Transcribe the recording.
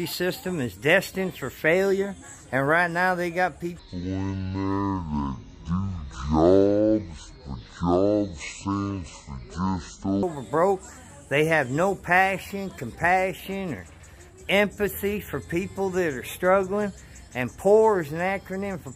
system is destined for failure. And right now they got people in there that do jobs, but job stands for just over broke. They have no passion, compassion, or empathy for people that are struggling. And POOR is an acronym for